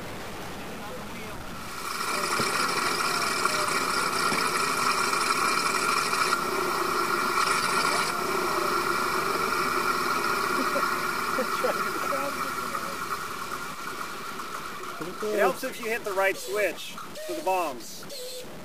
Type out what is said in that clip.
helps if you hit the right switch for the bombs.